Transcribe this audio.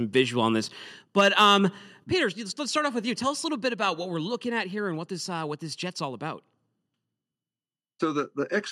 some visual on this. But, um, Peter, let's start off with you. Tell us a little bit about what we're looking at here and what this, uh, what this jet's all about. So the, the